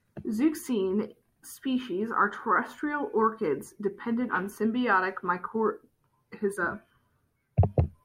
"Zeuxine" species are terrestrial orchids dependent on symbiotic mycorrhiza.